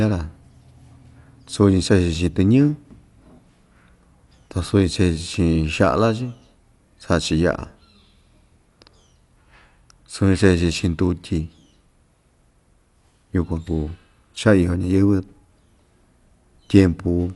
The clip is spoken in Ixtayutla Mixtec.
suuñi chachi‑chi tɨñɨɨ ta suñi chee‑chi chiꞌin xaꞌla‑chi saꞌa‑chi yaꞌa suñi chee‑chi chiꞌin ndutyi yukuan kuu cha iyo ñayɨvɨ tiempu.